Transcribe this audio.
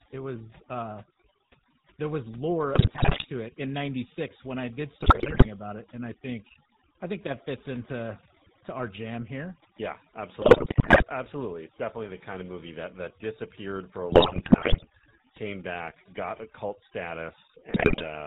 it was. uh there was lore attached to it in 96 when I did start hearing about it. And I think, I think that fits into to our jam here. Yeah, absolutely. A- absolutely. It's definitely the kind of movie that, that disappeared for a long time, came back, got a cult status. And, uh,